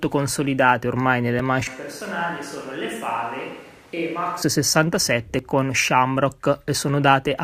consolidate ormai nelle manche personali e sono le Fave e Max67 con Shamrock e sono date a